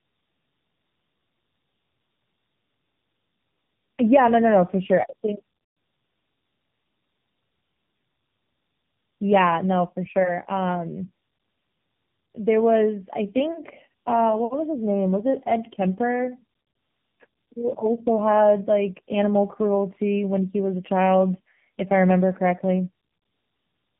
yeah, no, no, no, for sure. I think yeah, no, for sure. Um There was, I think, uh, what was his name? Was it Ed Kemper, who also had like animal cruelty when he was a child, if I remember correctly?